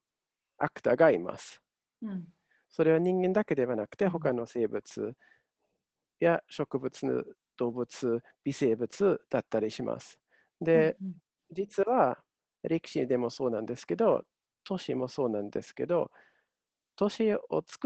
アクターがいます。うん、それは人間だけではなくて他の生物、や植物、動物、微生物だったりします。で、うんうん、実は歴史でもそうなんですけど、都市もそうなんですけど、都市を作